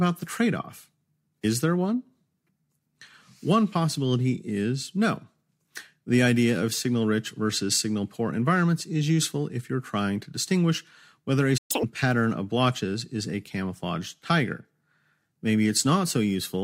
about the trade off? Is there one? One possibility is no. The idea of signal rich versus signal poor environments is useful if you're trying to distinguish whether a certain pattern of blotches is a camouflaged tiger. Maybe it's not so useful